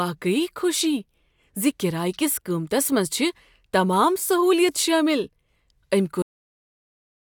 واقعی خوشی ز کرایہ کس قیمتس منٛز چھےٚ تمام سہولیت شٲمل۔ أمۍ کوٚرس